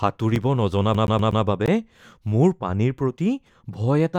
সাঁতুৰিব নজনা বাবে মোৰ পানীৰ প্ৰতি ভয় এটা